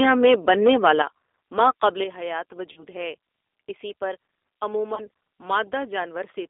میں بننے والا ماقبل حیات وجود ہے اسی پر عمومًا مادہ جانور